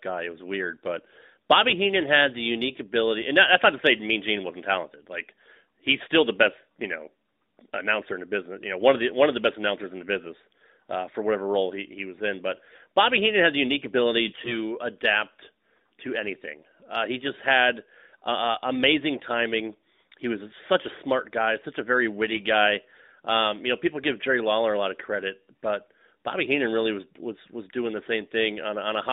guy, it was weird. But Bobby Heenan had the unique ability, and that's not to say Mean Gene wasn't talented. Like he's still the best, you know, announcer in the business. You know, one of the one of the best announcers in the business uh, for whatever role he, he was in. But Bobby Heenan had the unique ability to adapt to anything. Uh, he just had uh, uh, amazing timing. He was such a smart guy, such a very witty guy. Um, you know, people give Jerry Lawler a lot of credit, but Bobby Heenan really was was was doing the same thing on on a